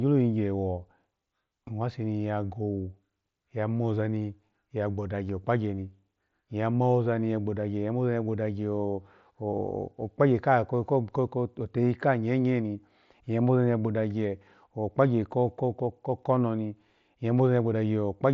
wo omase ni ya gwowu ga mozani ya gbodagye okpagyeni, ya mawozani gboelagye mozani gboda gye ooh okpagye koko kaha tegi nye nye, ga mozani gbodagyu ko ko ko no ni, ga moza ni gbodagye okpa